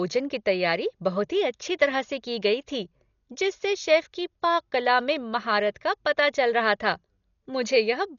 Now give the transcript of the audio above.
भोजन की तैयारी बहुत ही अच्छी तरह से की गई थी, जिससे शेफ की पाक कला में महारत का पता चल रहा था। मुझे यह